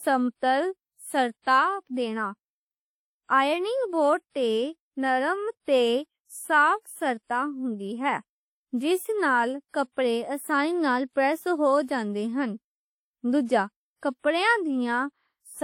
ہموار سطح دینا۔ آئرننگ بورڈ تے نرم تے صاف سطح ہندی ہے۔ جس نال کپڑیاں آسانی نال پریس ہو جان دے ہیں۔ دوسرا، کپڑیاں دیاں